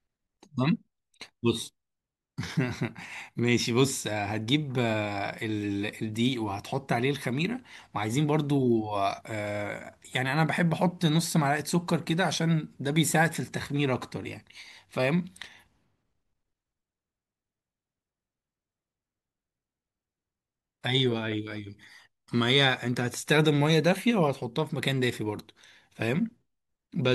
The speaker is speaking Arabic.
تمام بص ماشي بص آه، هتجيب آه، ال- الدقيق وهتحط عليه الخميره وعايزين برضو آه، يعني انا بحب احط نص معلقه سكر كده عشان ده بيساعد في التخمير اكتر يعني فاهم ايوه ايوه ايوه ما هي انت هتستخدم ميه دافيه وهتحطها في مكان دافي برضو فاهم